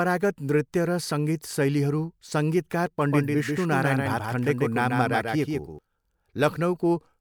परम्परागत नृत्य र सङ्गीत शैलीहरू सङ्गीतकार पण्डित विष्णु नारायण भातखन्डेको नाममा राखिएको लखनऊको